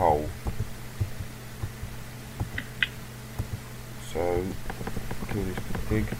coal.